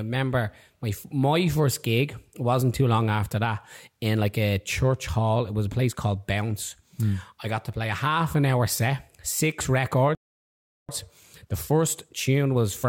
remember my my first gig wasn't too long after that in like a church hall. It was a place called Bounce. Mm. I got to play a half an hour set, six records. The first tune was